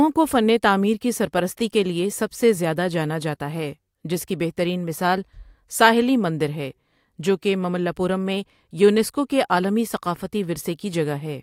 کو فن تعمیر کی سرپرستی کے لیے سب سے زیادہ جانا جاتا ہے، جس کی بہترین مثال ساحلی مندر ہے، جو کہ مملہ پورم میں یونیسکو کے عالمی ثقافتی ورثے کی جگہ ہے۔